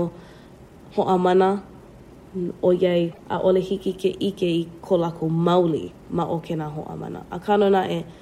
hoʻa mana ʻoiai ʻaʻole hiki ke ʻike ko lākou maoli maʻo kēnā hoʻano mana akā nā